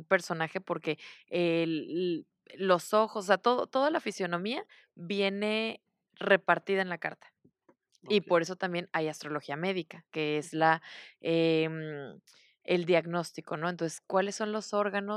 personaje porque el, los ojos, o sea, todo, toda la fisionomía viene repartida en la carta. Y por eso también hay astrología médica, que es la, em, el diagnóstico, ¿no? Entonces, ¿cuáles son los órganos